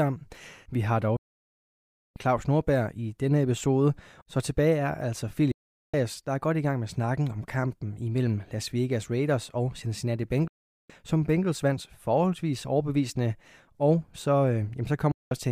Nydam. Vi har dog Claus Nordberg i denne episode, så tilbage er altså Philip Andreas, der er godt i gang med snakken om kampen imellem Las Vegas Raiders og Cincinnati Bengals, som Bengals vandt forholdsvis overbevisende, og så, øh, jamen, så kommer også til